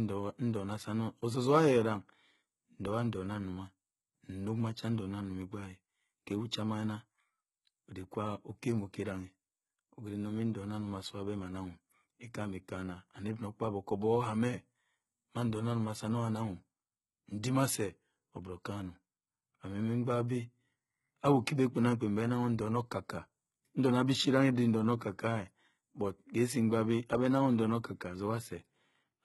ntoghe ogiri ntongha nja si bugha anagho kam-e-kana and obinokpa bi okwu ma ntongha nja sa anong anugo ntima se obera okanin. Kam mbembe mbaak bi-ayom ke ekbi kpan-akpen onoagh obembe onangho irongha okka. irongha okka. irongha sang ma chip ode-okka-okka. but ke-osi mbaak-bi mma ananghu intongh okka-okka-abbo togha se